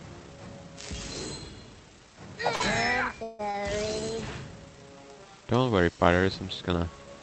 Don't worry, partners. I'm just gonna